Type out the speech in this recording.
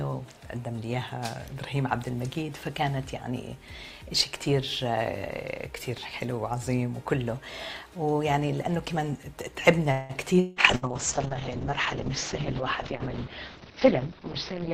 قدم لي إياها إبراهيم عبد المجيد فكانت يعني شيء كثير آه، كثير حلو وعظيم وكله ويعني لأنه كمان تعبنا كثير لحد ما وصلنا هاي المرحلة مش سهل واحد يعمل فيلم ومش سهل